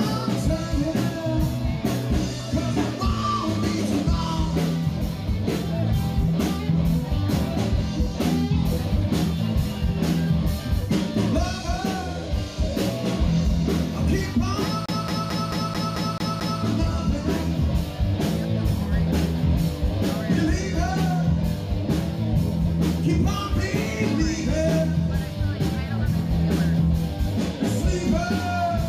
leave me here.